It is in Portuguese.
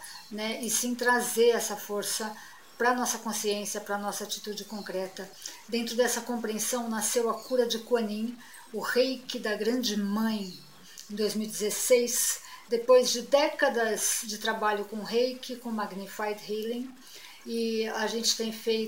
né? E sim trazer essa força para nossa consciência, para nossa atitude concreta. Dentro dessa compreensão nasceu a cura de Kuan Yin, o reiki da grande mãe, em 2016 depois de décadas de trabalho com Reiki, com Magnified Healing, e a gente tem